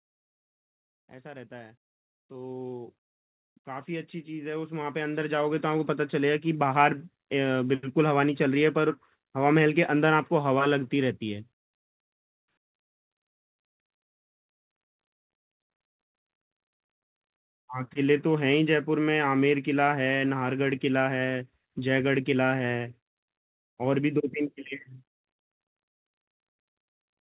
ऐसा रहता है तो काफी अच्छी चीज है उस वहां पे अंदर जाओगे तो आपको पता चलेगा कि बाहर अ, बिल्कुल हवा नहीं चल रही है पर हवा महल के अंदर आपको हवा लगती रहती है हाँ किले तो हैं ही जयपुर में आमेर किला है नाहरगढ़ किला है जयगढ़ किला है और भी दो तीन किले